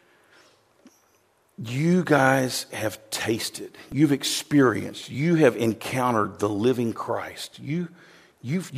You guys have tasted, you've experienced, you have encountered the living Christ. You, you've,